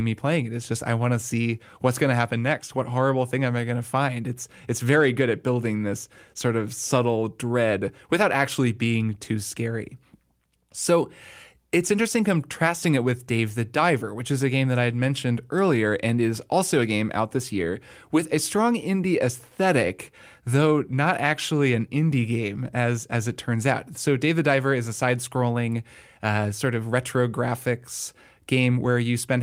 me playing it is just I want to see what's going to happen next. What horrible thing am I going to find? It's it's very good at building this sort of subtle dread without actually being too scary. So it's interesting contrasting it with Dave the Diver, which is a game that I had mentioned earlier and is also a game out this year with a strong indie aesthetic, though not actually an indie game as as it turns out. So Dave the Diver is a side-scrolling uh, sort of retro graphics game where you spend